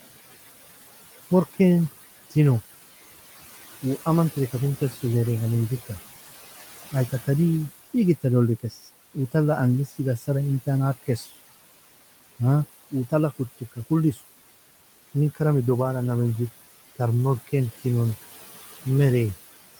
Moorkeen tno uu aman treke kon kess meryenga menjika ai taka digita dolikes uu tala angisiga asara in taan aapkes uu tala kucheka kulis inin karamido baalana menjin, tar moorkeen tinon meri.